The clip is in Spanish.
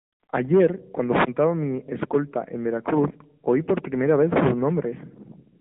ayer, cuando juntaba mi escolta en Veracruz , oí por primera vez su nombre...